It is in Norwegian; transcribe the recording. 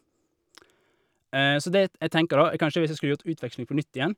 Så det t jeg tenker, da, e kanskje, hvis jeg skulle gjort utveksling på nytt igjen,